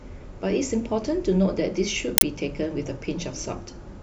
but it's important to note that this should be taken with a pinch of salt